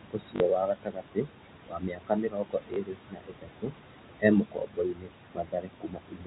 ũcio wa gatagatĩ , wa mĩ aka mĩ rongo ĩ rĩ na ĩ tatũ, e mũkomboinĩ Mathare kuma